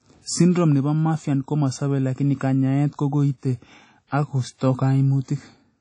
Syndrome nebo marfan komasobe lakini kanyaeet kokooite ak kosto kaimutik